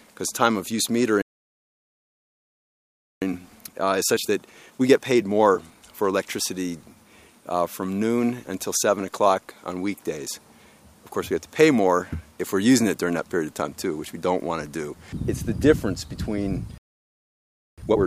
because time of use metering uh, is such that we get paid more for electricity uh, from noon until 7 o'clock on weekdays. Of course, we have to pay more if we're using it during that period of time too, which we don't want to do. It's the difference between what we're